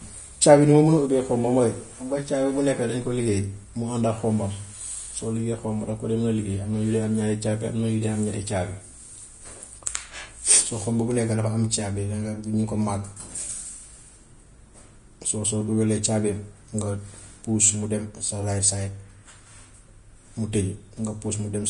caabi nu mu mun a ubbiee xomba mooy, xam nga caabi bu nekk dañ ko liggéey mu ànd ak xombam, sooy liggéey xomb danga ko dee mun a liggéey am na yu dee am ñaari caabi, am na yu dee am ñetti caabi. So xomb bu nekk dafa am caabi danga bu ñu ko mark. So soo duggalee caabeem nga puus mu dem sa right side mu tëju, nga puus mu dem